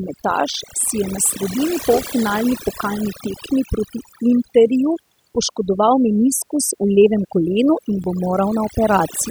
nogometaš si je na sredini polfinalni pokalni tekmi proti Interju poškodoval meniskus v levem kolenu in bo moral na operacijo.